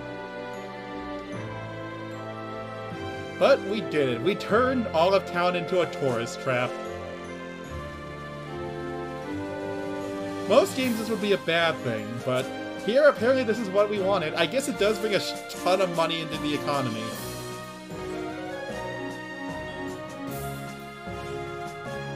But we did it. We turned all of town into a tourist trap. Most games this would be a bad thing, but here apparently this is what we wanted. I guess it does bring a ton of money into the economy.